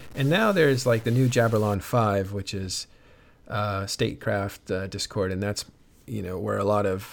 And now there's like the new Jabberlon 5, which is uh, statecraft uh, discord, and that's you know where a lot of